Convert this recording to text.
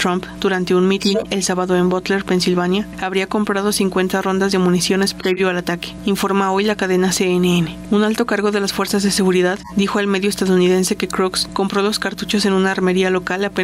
Trump durante un mitin el sábado en Butler, Pensilvania, habría comprado 50 rondas de municiones previo al ataque, informa hoy la cadena CNN. Un alto cargo de las fuerzas de seguridad dijo al medio estadounidense que Crooks compró los cartuchos en una armería local apenas